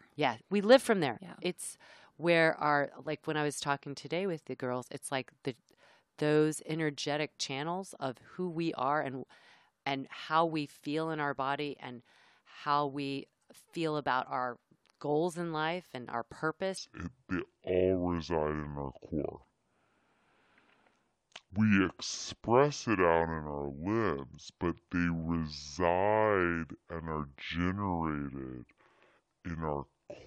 Yeah, we live from there. Yeah. It's where our like when I was talking today with the girls, it's like the those energetic channels of who we are and and how we feel in our body and how we feel about our goals in life and our purpose, it, they all reside in our core. We express it out in our limbs, but they reside and are generated in our